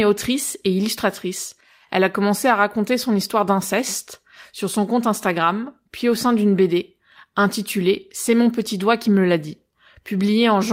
est autrice et illustratrice. Elle a commencé à raconter son histoire d'inceste sur son compte Instagram, puis au sein d'une BD, intitulée C'est mon petit doigt qui me l'a dit publié en